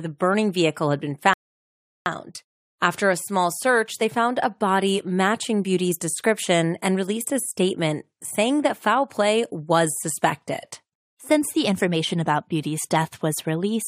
the burning vehicle had been found. After a small search, they found a body matching Beauty's description and released a statement saying that foul play was suspected. Since the information about Beauty's death was released,